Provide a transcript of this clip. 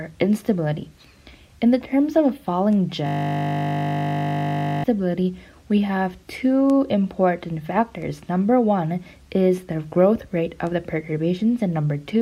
instability. In the terms of a falling jet, instability we have two important factors. Number one is the growth rate of the perturbations, and number two